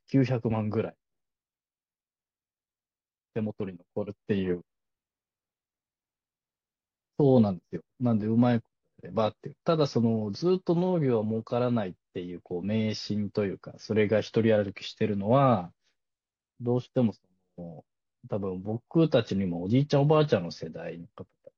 900万ぐらい手元に残るっていう。そうなんですよ。なんでうまいことやればっていう。ただその、ずっと農業は儲からないっていう、こう、迷信というか、それが一人歩きしてるのは、どうしてもその、多分僕たちにもおじいちゃんおばあちゃんの世代の方た